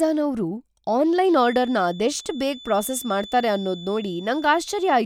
ಅವ್ರು ಆನ್ಲೈನ್ ಆರ್ಡರ್‌ನ ಅದೆಷ್ಟ್ ಬೇಗ ಪ್ರಾಸೆಸ್ ಮಾಡ್ತಾರೆ ಅನ್ನೋದ್ ನೋಡಿ ನಂಗ್ ಆಶ್ಚರ್ಯ